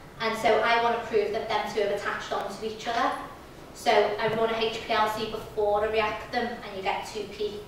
And so I want to prove that them two have attached onto each other. So I run a HPLC before I react them, and you get two peaks.